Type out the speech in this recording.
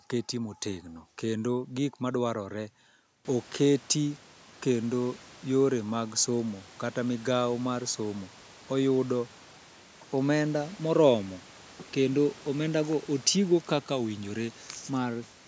oket motegno kendo gik madwarore oketi kendo yore mag somo kata migawo mar somo oyudo omenda moromo kendo omenda go otigo kaka owinjore mar